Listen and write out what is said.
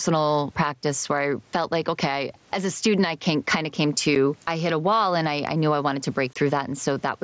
personal practice where I felt like, okay, as a student, I came, kind of came to, I hit a wall and I, I knew I wanted to break through that. And so that